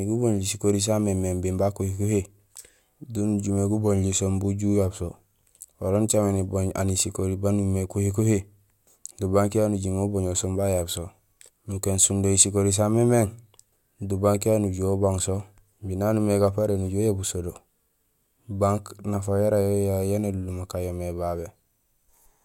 guboñuli sikori sa mééŋ biin ba kuhikuhi, do gujumé guboñuli so imbi uju uyaab so, wala nucaméén ébooñ ani sikori baan umimé kuhikuhi, do banque yayu nujumé uboñol so imbi ayaab so, nukéén sundoyi sikori sa mémééŋ, do banque yayu nujuhé ubang so imbi naan ubimé gaparé nujoow uyabul so do. Banque nafa yara yo, yo yaayé yaan alunlum akanyo mé babé